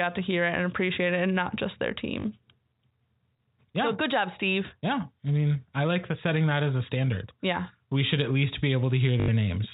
got to hear it and appreciate it and not just their team. Yeah. So good job, Steve. Yeah. I mean, I like the setting that as a standard. Yeah. We should at least be able to hear their names.